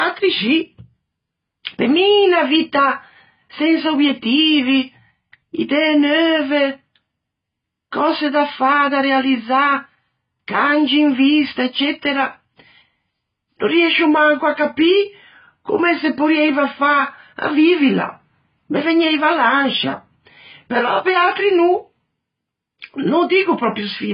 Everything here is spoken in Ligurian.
atri scì. Pe mi unna vitta sensa obbiettivi, idee neuve, cöse da fâ, da realizzâ, cangi in vista, eccetera, no riëscio manco à capî comme se porrieiva fâ à vivila, ma vegnieiva l'anscia, però pe atri no. No diggo pròpio sfidde,